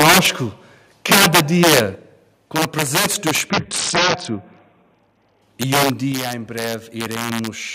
conosco cada dia, com a presença do Espírito Santo. E um dia em breve iremos